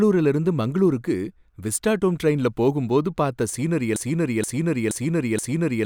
பெங்களூருல இருந்து மங்களூருக்கு விஸ்டாடோம் டிரைன்ல போகும்போது பார்த்த சீனரி